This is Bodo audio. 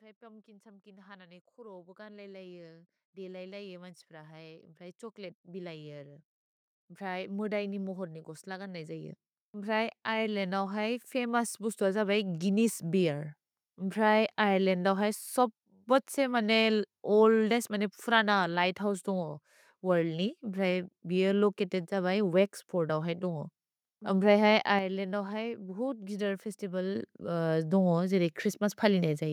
प्रए पुम्प्किन् सम्किन् हनने खुरोबु गन लै लै, दे लै लै एमन्से प्र है, अम् प्रए छोचोलते बिल ही अर। अम् प्रए मुदैनि मुहोद्ने को स्लगन् न ही ज ही। अम् प्रए इरेलन्द् दौ है फमोउस् बुस्तो हज बै गुइन्नेस्स् भीर्। अम् प्रए इरेलन्द् दौ है सब्बत्से मने ओल्देस्त्, मने पुरन लिघ्थोउसे दौ हो, वोर्ल्द् नि। अम् प्रए बीर् लोचतेद् हज बै वक्स् पोउर् दौ हज दौ हो। अम् प्रए हैन् इरेलन्द् दौ हैन्, भूत् गितर् फेस्तिवल् दौ हो जेरे छ्ह्रिस्त्मस् फलिने ज